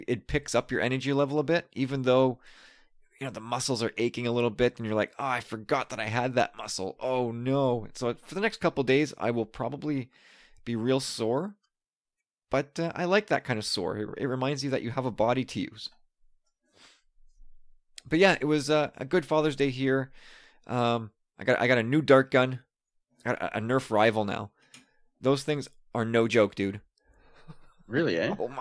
it picks up your energy level a bit, even though you know the muscles are aching a little bit, and you're like, oh, I forgot that I had that muscle. Oh no! So for the next couple days, I will probably be real sore, but uh, I like that kind of sore. It, it, reminds you that you have a body to use. But yeah, it was uh, a good Father's Day here. Um, I got I got a new dart gun, I got a, a Nerf rival now. Those things are no joke, dude. Really? Eh? oh my